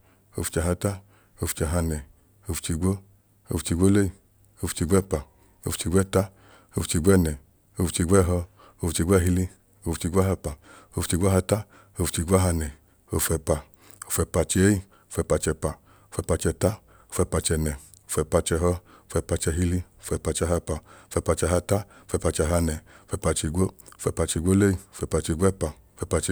ofchahata ofchahanẹ ofchigwo ofchigwolei ofchigwẹẹpa ofchigwẹẹta ofchigwẹẹnẹ ofchigwẹẹhọ ofchigẹẹhili ofchigwaahapa ofchigwaahata ofchigwaahanẹ ofẹpa ofẹpachei ofẹpachẹpa ofẹpachẹta ofẹpachẹnẹ ofẹpachẹhọ ofẹpachẹhili ofẹpachahaapa ofẹpachahata ofẹpachahanẹ ofẹpachigwo ofẹpachigwolei ofẹpachigwẹẹpa